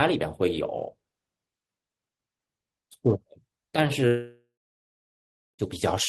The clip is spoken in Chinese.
里边会有，嗯但是就比较